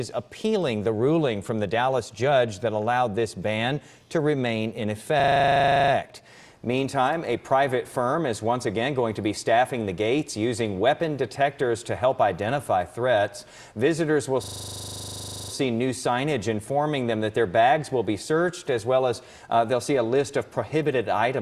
appealing the ruling from the Dallas judge that allowed this ban to remain in effect. Meantime, a private firm is once again going to be staffing the gates using weapon detectors to help identify threats. Visitors will see new signage informing them that their bags will be searched as well as uh, they'll see a list of prohibited items